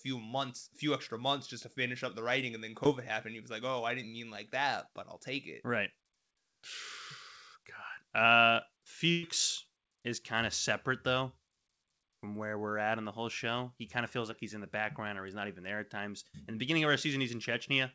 few months, a few extra months just to finish up the writing, and then COVID happened. He was like, "Oh, I didn't mean like that, but I'll take it." Right. God. Uh, Fuchs is kind of separate though from where we're at in the whole show. He kind of feels like he's in the background or he's not even there at times. In the beginning of our season, he's in Chechnya